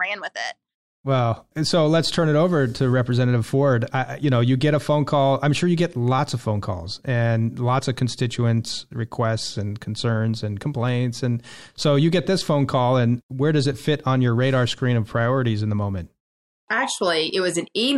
ran with it. Well, And so let's turn it over to Representative Ford. I, you know, you get a phone call. I'm sure you get lots of phone calls and lots of constituents' requests and concerns and complaints. And so you get this phone call, and where does it fit on your radar screen of priorities in the moment? Actually, it was an